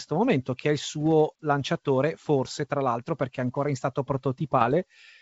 questo momento, che è il suo lanciatore, forse tra l'altro perché è ancora in stato prototipale,